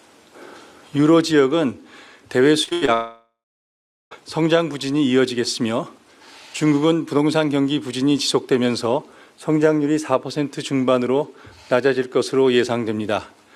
유로 지역은 대외 수요 성장 부진이 이어지겠으며 중국은 부동산 경기 부진이 지속되면서 성장률이 4% 중반으로 낮아질 것으로 예상됩니다.